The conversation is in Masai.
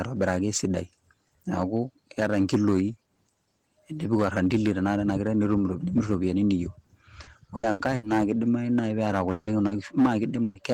esidai niaku keeta nkiloi, tenipik orandili enakiteng , nitum iropiyiani niyieu , ore enkae naa keeta